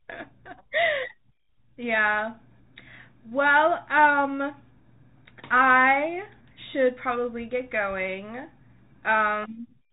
yeah. Well, um I should probably get going. Um